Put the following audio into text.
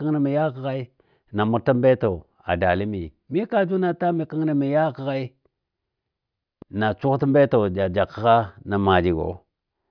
kəngkəni mə ya kəgai na mʊrtəm betɔ a dali mi, mi kaa jʊnɨ a tami kəngkəni mə ya kəgai na suwatəm betɔ ja ja kəga nən maajigɔ